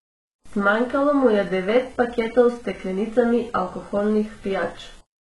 Zmanjkalo mu je devet paketov s steklenicami alkoholnih pijač.